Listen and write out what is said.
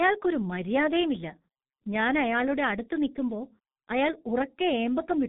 അയാൾക്ക് ഒരു മര്യാദയും ഇല്ല. ഞാൻ അയാളുടെ അടുത്ത് നിക്കുമ്പോ അയാൾ ഉറക്കെ ഏമ്പക്കം